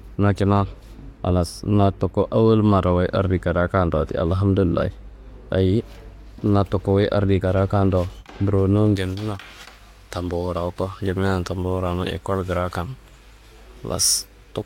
na kina halas na tuku awol marawayid ardi kadaa kaaduwo Alhamdullayi. Ayi na tuku wuyi ardi kadaa kaado, mburowonu Ñamenan tambuwu wurako, Ñamenan tambuwu wuranu ekol krakan. Halas tuku